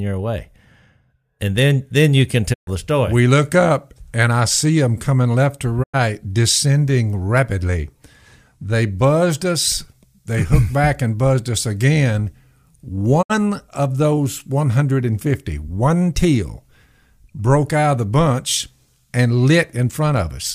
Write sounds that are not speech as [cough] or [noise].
your way," and then then you can tell the story. We look up and I see them coming left to right, descending rapidly. They buzzed us. They hooked [laughs] back and buzzed us again. One of those 150, one teal, broke out of the bunch and lit in front of us.